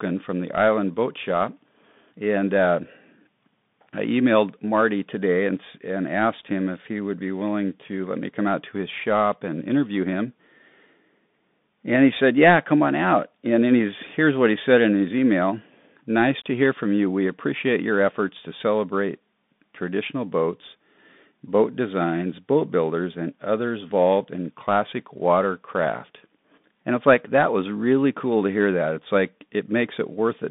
from the Island Boat Shop, and uh, I emailed Marty today and and asked him if he would be willing to let me come out to his shop and interview him. And he said, "Yeah, come on out." And then he's here's what he said in his email: "Nice to hear from you. We appreciate your efforts to celebrate traditional boats." boat designs, boat builders, and others involved in classic water craft. And it's like, that was really cool to hear that. It's like, it makes it worth it